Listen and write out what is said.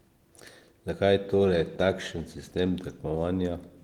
Zakaj torej takšen sistem tekmovanja?